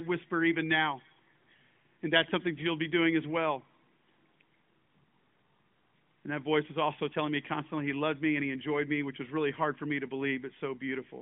whisper even now and that's something that you'll be doing as well and that voice was also telling me constantly he loved me and he enjoyed me which was really hard for me to believe but so beautiful